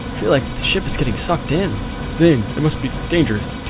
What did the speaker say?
feel like the ship is getting sucked in. Zane, it must be dangerous to